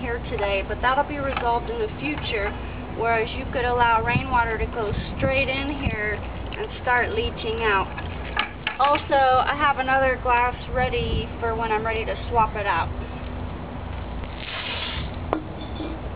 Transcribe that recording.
here today, but that'll be resolved in the future, whereas you could allow rainwater to go straight in here and start leaching out. Also, I have another glass ready for when I'm ready to swap it out.